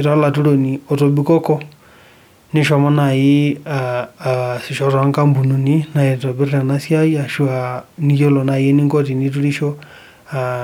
ira olaturroni otobikoko nishomo nai aa aa asisho tonkampunini naitobir ena siai ashu aa niyolo nai eningo teniturrisho aa